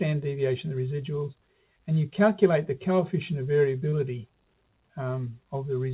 standard deviation of the residuals, and you calculate the coefficient of variability um, of the